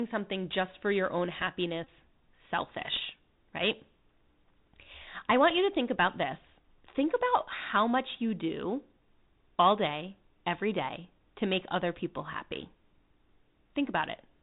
something just for your own happiness selfish? right? I want you to think about this. Think about how much you do all day, every day, to make other people happy. Think about it.